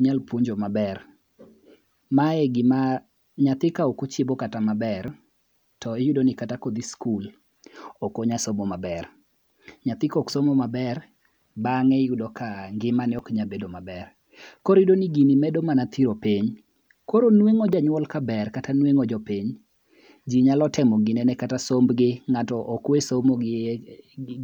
puonjo maber, mae gima nyathi kaok ochiemo kata maber to iyudo ni kata kodhi skul okonya somo maber, nyathi koksomo maber bang'e iyudo ka ngimane oknya bedo maber, koro iyudo ni gini medo mana thiro piny koro nueng'o janyuol ka ber kata nueng'o jopiny, ji nyalo temo ginene kata sombgi, ng'ato okwe somo gi